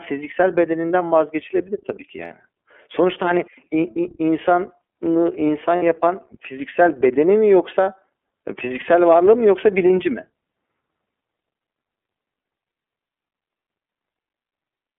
fiziksel bedeninden vazgeçilebilir tabii ki yani. Sonuçta hani in- in- insanı insan yapan fiziksel bedeni mi yoksa fiziksel varlığı mı yoksa bilinci mi?